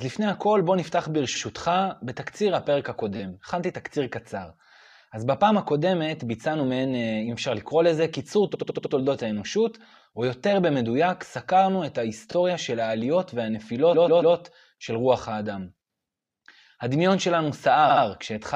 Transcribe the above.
לפני הכל בוא נפתח ברשותך בתקציר הפרק הקודם. הכנתי תקציר קצר. אז בפעם הקודמת ביצענו מעין, אה, אם אפשר לקרוא לזה, קיצור תולדות האנושות, או יותר במדויק, סקרנו את ההיסטוריה של העליות והנפילות של רוח האדם. הדמיון שלנו סער כשהתחלנו